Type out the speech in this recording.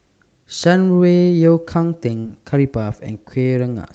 Shan Rui Yao Cai Tang Curry Puff and Kuih Rengas